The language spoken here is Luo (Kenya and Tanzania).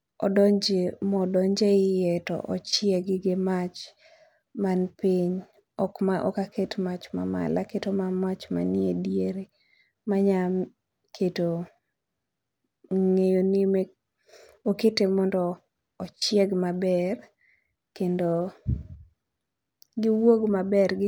moo donjo e iye to chiegi gi mach man piny ok ok aket mach ma molo aketo mach ma ni e diere ma nya keto ngeyo ni okete mondo ochiek ma ber kendo gi wuog ma ber